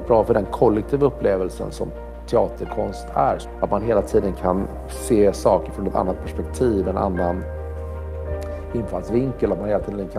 bra för den kollektiva upplevelsen som teaterkonst är. Att man hela tiden kan se saker från ett annat perspektiv, en annan infallsvinkel, att man hela tiden